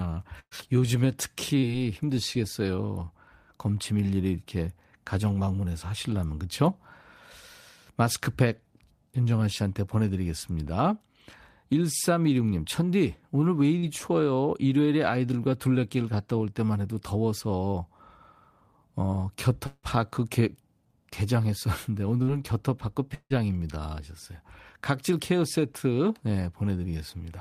요즘에 특히 힘드시겠어요. 검침 일일이 이렇게 가정 방문해서 하실라면 그쵸? 마스크팩 윤정아 씨한테 보내드리겠습니다. 1316님, 천디, 오늘 왜 이리 추워요? 일요일에 아이들과 둘레길 갔다 올 때만 해도 더워서, 어, 겨터파크 개, 개장했었는데, 오늘은 겨터파크 폐장입니다. 하셨어요. 각질 케어 세트, 네, 보내드리겠습니다.